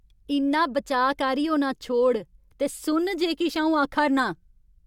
इन्ना बचाऽकारी होना छोड़ ते सुन जे किश अ'ऊं आखा'रनां ।